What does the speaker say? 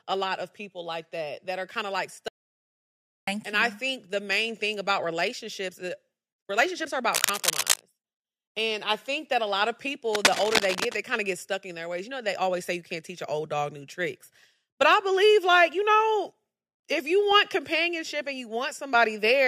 a lot of people like that that are kind of like stuck Thank and you. I think the main thing about relationships uh, relationships are about compromise. And I think that a lot of people, the older they get, they kind of get stuck in their ways. You know, they always say you can't teach an old dog new tricks. But I believe, like, you know, if you want companionship and you want somebody there,